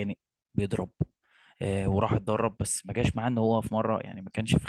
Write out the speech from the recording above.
بيضرب آه وراح اتدرب بس ما جاش معاه ان هو في مرة يعني ما كانش في